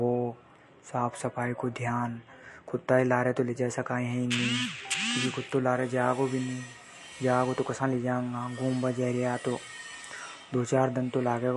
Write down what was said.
उकी साफ सफाई। कुत्ता हे लार तो लेजा नी सका। घूमबा जार्या तो दो चार दिन तो लागे